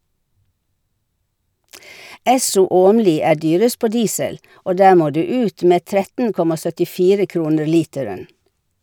Esso Åmli er dyrest på diesel, og der må du ut med 13,74 kroner literen.